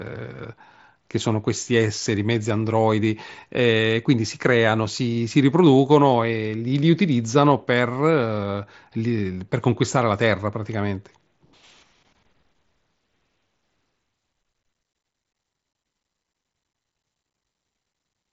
eh, che sono questi esseri, mezzi androidi, eh, quindi si creano, si, si riproducono e li, li utilizzano per, eh, li- per conquistare la Terra praticamente.